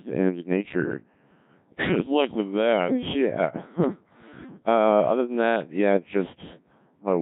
and nature Good luck with that. Yeah. uh, other than that, yeah, just a lot of